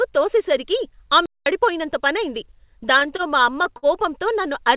తోసేసరికి ఆమె పడిపోయినంత పనైంది, దాంతో మా అమ్మ కోపంతో నన్ను